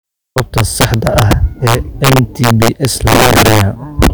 Sababta saxda ah ee MTBS lama garanayo.